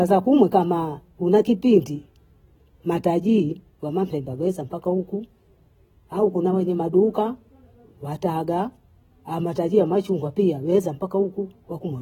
sasa kumbe kama ule kipindi matajiri wamepemba bose mpaka huku, au kuna wenye maduka wataga, amatajia machungwa pia huweza mpaka huku wakumwe